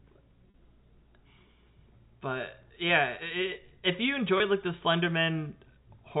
but yeah, it, if you enjoy like the Slenderman